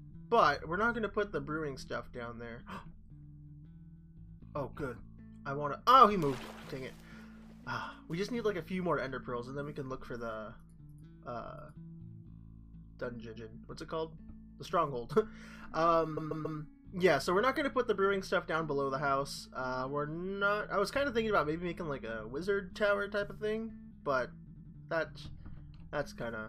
but we're not going to put the brewing stuff down there. oh, good. I want to... Oh, he moved. Dang it. Ah, we just need like a few more ender pearls and then we can look for the uh dungeon. What's it called? The stronghold. um yeah, so we're not going to put the brewing stuff down below the house. Uh we're not I was kind of thinking about maybe making like a wizard tower type of thing, but that that's kind of